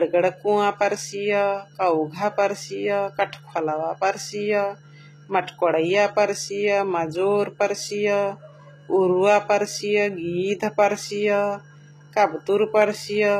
गडगडकुवा पर्सिय, कौघा पर्सिय, कट्खोलवा पर्सिय, मट्कोडैया पर्सिय, मजोर पर्सिय, उरुवा पर्सिय, गिध पर्सिय, कब्तुर पर्सिय,